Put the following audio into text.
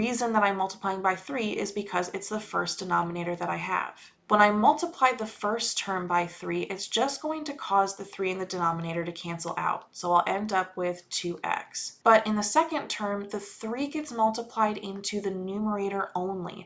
reason that I'm multiplying by 3 is because it's the first denominator that I have. When I multiply the first term by 3, it's just going to cause the 3 in the denominator to cancel out, so I'll end up with 2x. But in the second term, the 3 gets multiplied into the numerator only.